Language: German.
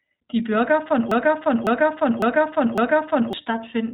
Die Bürger von stattfindenden